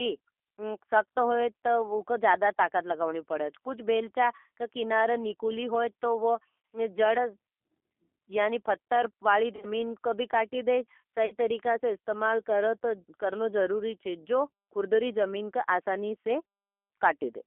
सक्त होई तो ज़्यादा ताकत लगावनी पड़ाएं। कुछ बेल्चा का किनार निकूली होई तो जड़, यानि फत्तर वाली जमीन को भी काटी दें। सही तरीका से इस्तमाल करना ज़रूरी छे। जो खुर्दरी जमीन का आसानी से काटी।